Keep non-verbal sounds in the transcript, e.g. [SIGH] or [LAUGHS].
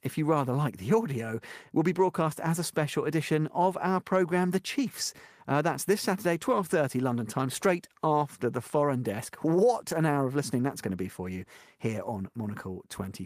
if you rather like the [LAUGHS] audio, will be broadcast as a special edition of our programme, The Chiefs. Uh, that's this Saturday, 12.30 London time, straight after the Foreign Desk. What an hour of listening that's going to be for you here on Monocle 24.